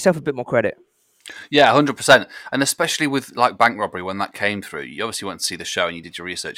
yourself a bit more credit. Yeah, hundred percent, and especially with like bank robbery when that came through, you obviously went to see the show and you did your research